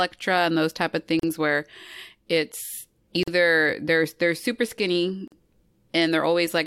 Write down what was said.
Elektra and those type of things where it's either they're they're super skinny and they're always like